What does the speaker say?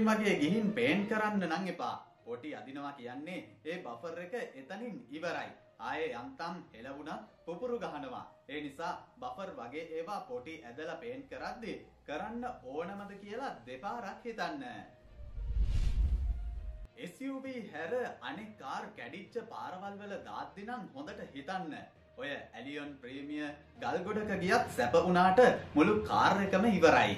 වගේ ගිහින් පේන් කරන්න නං එපා. පොටි අදිනවා කියන්නේ ඒ බෆර් එක එතනින් ඉවරයි. ආයේ යන්තම් එලවුණත් පුපුරු ගහනවා. ඒ නිසා බෆර් වගේ ඒවා පොටි ඇදලා පේන් කරද්දි කරන්න ඕනමද කියලා දෙපාරක් හිතන්න. SUV හැර අනෙක් කාර් කැඩිච්ච පාරවල් වල දාද්දි නම් හොඳට හිතන්න. ඔය ඇලියොන් ප්‍රේමිය ගල්ගොඩක ගියත් සැප වුණාට මුළු කාර්යකම ඉවරයි.